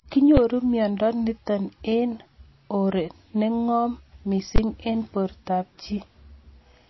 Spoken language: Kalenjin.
Kinyoru miondo nitok eng' or ne ng'om mising' eng' portab chii